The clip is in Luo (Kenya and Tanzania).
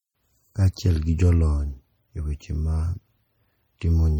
Kaachiel gi jolony e weche mag timo